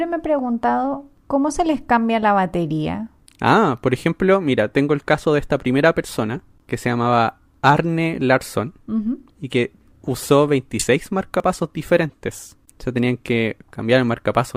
me he preguntado cómo se les cambia la batería. Ah, por ejemplo, mira, tengo el caso de esta primera persona que se llamaba Arne Larson y que usó 26 marcapasos diferentes. O sea, tenían que cambiar el marcapaso